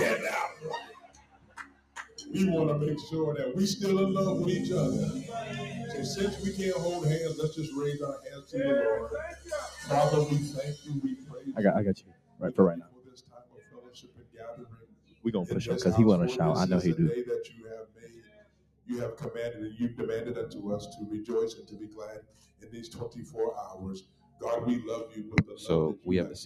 there now. We want to make sure that we still in love with each other. So since we can't hold hands, let's just raise our hands to the Lord. Father, we thank you. We praise I got, I got you. Right for right now. For this time of fellowship and gathering. We gonna push him because he want to shout. I know he do you have commanded and you've demanded unto us to rejoice and to be glad in these 24 hours. God, we love you with the love So we have, have the